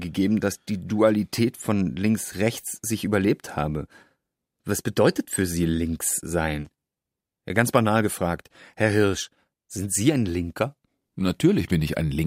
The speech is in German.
gegeben, dass die Dualität von links-rechts sich überlebt habe. Was bedeutet für Sie links sein? Ganz banal gefragt, Herr Hirsch, sind Sie ein Linker? Natürlich bin ich ein